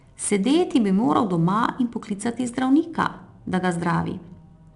Sedeti bi moral doma in poklicati zdravnika, da ga zdravi ...